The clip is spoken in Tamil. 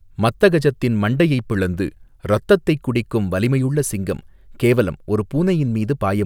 மத்தகஜத்தின் மண்டையைப் பிளந்து இரத்தத்தைக் குடிக்கும் வலிமையுள்ள சிங்கம் கேவலம் ஒரு பூனையின் மீது பாய